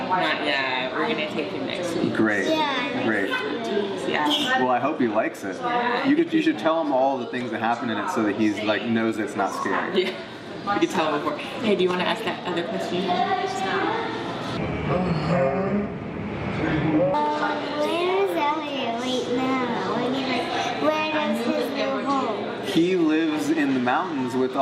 Not yet. We're going to take him next week. Great. Yeah. Great. Yeah. Well, I hope he likes it. You, could, you should tell him all the things that happen in it so that he's like knows it's not scary. Yeah. You could tell him before. Hey, do you want to ask that other question uh-huh. Uh, where is Elliot right now? he lives in the mountains with